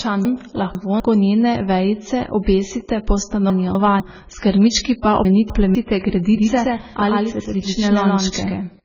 močan vonj, lahko njene vejice obesite po stanovanju, z grmički pa oplemenitite gredice ali cvetlične lončke.